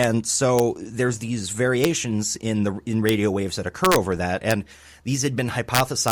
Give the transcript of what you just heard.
And so there's these variations in the in radio waves that occur over that and these had been hypothesized